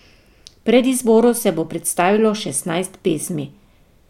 V predizboru se bo predstavilo šestnajst pesmi.